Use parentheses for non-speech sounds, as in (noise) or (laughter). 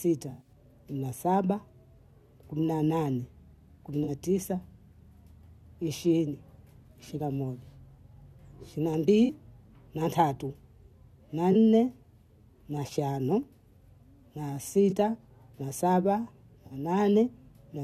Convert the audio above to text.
sita, kumi na saba, kumi na nane, kumi na tisa, ishiini, ishina moja, ishina mbi, (hesitation) na tatu, na nne, na shaano, na sita, na saba, na nane, na